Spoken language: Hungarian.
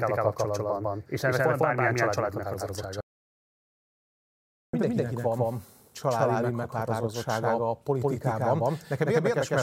politikával kapcsolatban, és ennek van bármilyen családi meghatározottsága? mindenkinek van családi meghatározottsága a politikában. Nekem érdekes, mert